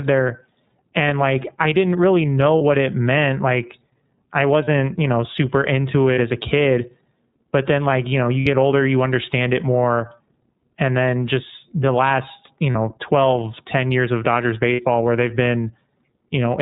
there. And like I didn't really know what it meant. Like I wasn't, you know, super into it as a kid. But then like, you know, you get older, you understand it more and then just the last you know 12 10 years of dodgers baseball where they've been you know